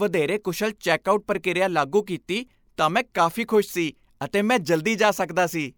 ਵਧੇਰੇ ਕੁਸ਼ਲ ਚੈੱਕਆਉਟ ਪ੍ਰਕਿਰਿਆ ਲਾਗੂ ਕੀਤੀ ਤਾਂ ਮੈਂ ਕਾਫ਼ੀ ਖੁਸ਼ ਸੀ, ਅਤੇ ਮੈਂ ਜਲਦੀ ਜਾ ਸਕਦਾ ਸੀ।